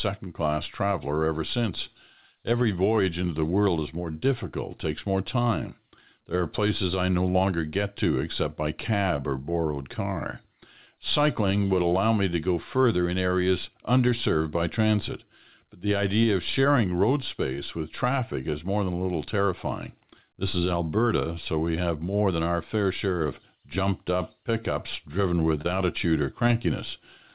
second class traveler ever since. Every voyage into the world is more difficult, takes more time. There are places I no longer get to except by cab or borrowed car. Cycling would allow me to go further in areas underserved by transit, but the idea of sharing road space with traffic is more than a little terrifying. This is Alberta, so we have more than our fair share of jumped up pickups driven with attitude or crankiness.